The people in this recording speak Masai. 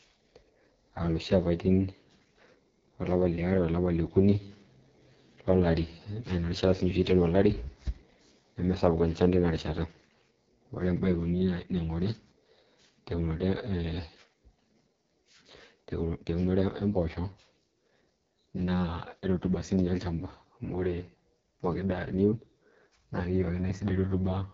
aa iloshi apaitin aa olapata liare olapa leokuni olari naa inarishata oshi iteru olari neemesapuk enchan tina rishata. Ore embae euni naa naing'ori tee teunore ee eembosho naa rutuba sininye olchamba amuu ore pooki daa niun naa keyeu ake naa eisidai ake rotuba